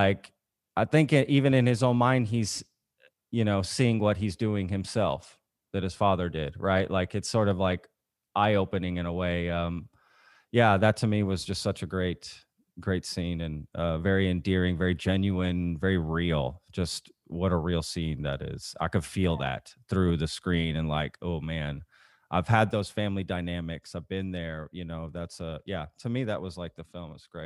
like I think it, even in his own mind, he's you know seeing what he's doing himself that his father did. Right. Like it's sort of like eye opening in a way. Um, yeah, that to me was just such a great, great scene and uh, very endearing, very genuine, very real. Just what a real scene that is. I could feel that through the screen and like, oh man, I've had those family dynamics. I've been there. You know, that's a yeah. To me, that was like the film was great.